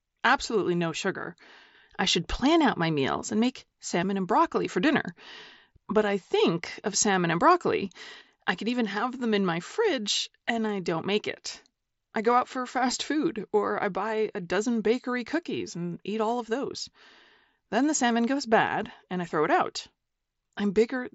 Absolutely no sugar. I should plan out my meals and make salmon and broccoli for dinner. But I think of salmon and broccoli. I could even have them in my fridge, and I don't make it. I go out for fast food, or I buy a dozen bakery cookies and eat all of those. Then the salmon goes bad, and I throw it out. I'm bigger